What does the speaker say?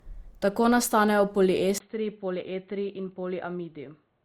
Tako nastanejo poliestri, polietri in poliamidi.